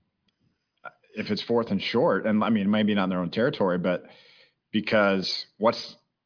if it's fourth and short. And I mean, maybe not in their own territory, but because what's